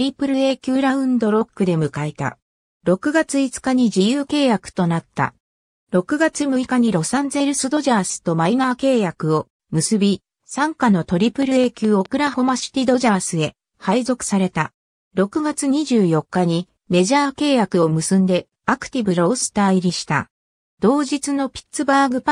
リプル A 級ラウンドロックで迎えた。6月5日に自由契約となった。6月6日にロサンゼルスドジャースとマイナー契約を結び、参加のトリプル A 級オクラホマシティドジャースへ配属された。6月24日にメジャー契約を結んでアクティブロースター入りした。同日のピッツバーグパ